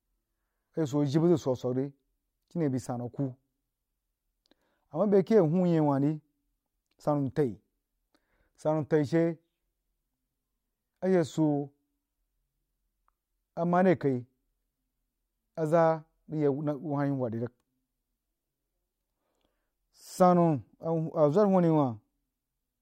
a shee soh a jibə zəg swag a swag ri shene bəi sannu alai a mah beh keh a huunyeh wah ri sannu ntai sannu ntai she a she swoh a mare kai a zaah rig yag whadró rig yak whai wadri tig sannu a zwarhoni wah